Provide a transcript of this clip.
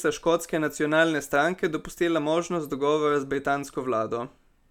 Škotske nacionalne stranke dopustila možnost dogovora z britansko vlado.